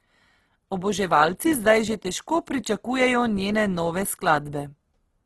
Oboževalci zdaj že težko pričakujejo njene nove skladbe.